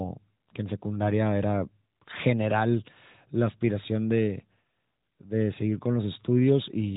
que en secundaria era general la aspiración de, seguir con los estudios y